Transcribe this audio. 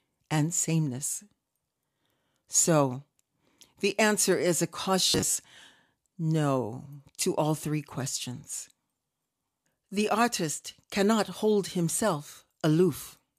and sameness. So, the answer is a cautious no to all three questions the artist cannot hold himself aloof.